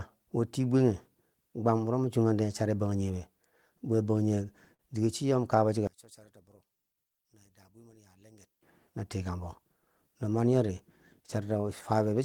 won tii bwiyege gwamb biro min chongan tiye chari banjigebe bwebangjinghe dige cho yom kaba chike cho charito bero nada bwimwi lenget na tikang bo no mani yo chari to fabe bi